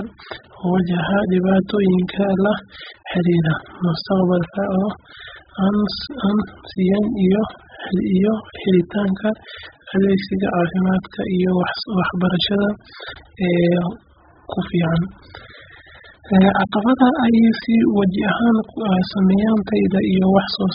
wajahaya dhibaatooyin la xiriira mushaarka oo aan sinnayn iyo helitaanka adeegyada caafimaadka iyo waxbarashada ee ku filan. Caqabadahan ayaa si wadajir ah u saameeya tayada iyo wax soo saarka shaaha dumarku ay soo saaraan, waxayna u baahan yihiin in si gaar ah loo taageero si loo xaqiijiyo sinnaanta iyo horumarka beeralayda shaaha ee